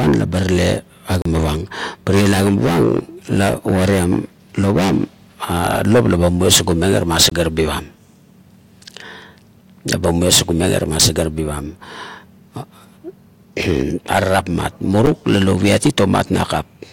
lab tale magimavang, pa tie la agimavang la wariam lop am, lop la ba mumiong sugumeng ira sagarabip am. La ba mumiong sugumeng irama sagarabip am. areratmat, muruk la lopiat